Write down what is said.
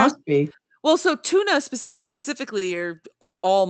must be. Well, so tuna specifically are all